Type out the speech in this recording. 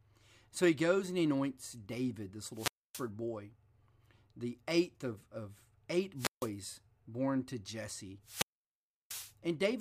So he goes and anoints David, this boy the eighth of, of eight boys born to Jesse. And David